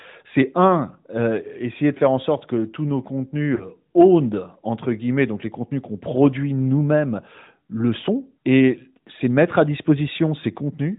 c'est un, euh, essayer de faire en sorte que tous nos contenus euh, owned, entre guillemets, donc les contenus qu'on produit nous-mêmes, le sont. Et c'est mettre à disposition ces contenus